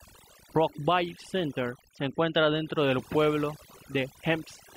Rockville Centre se encuentra dentro del pueblo de Hempstead.